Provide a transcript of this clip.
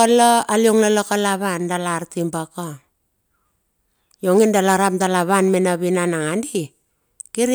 butokala aliong lala ka la van. Ionge dala rap dala vanmena vuvan nangadi kir